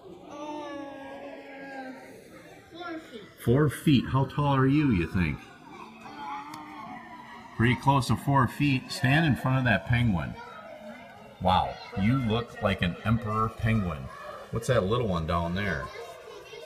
Uh, four feet. Four feet. How tall are you, you think? Uh, Pretty close to four feet. Stand in front of that penguin. Wow, you look like an emperor penguin. What's that little one down there?